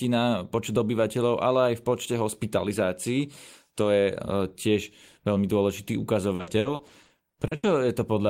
na počet obyvateľov, ale aj v počte hospitalizácií. To je e, tiež veľmi dôležitý ukazovateľ. Prečo je to podľa